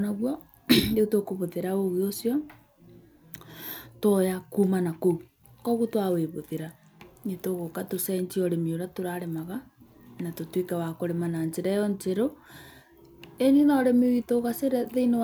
nagwo. Rĩu tũkũhũthĩra ũgĩ ũcio tuoya kuma nakũu. Kuogwo twaũhũthĩra nĩtũgũka tũcenjie ũrĩmi ũrĩa tũrarĩmaga natũtuĩke akũrĩma na njĩra ĩo njerũ. ĩni nũrĩmi witũ ũgacĩre thĩiniĩ